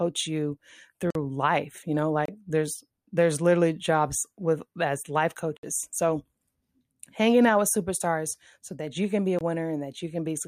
coach you through life. You know, like there's there's literally jobs with as life coaches. So hanging out with superstars so that you can be a winner and that you can be